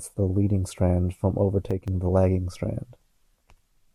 the leading strand from overtaking the lagging strand.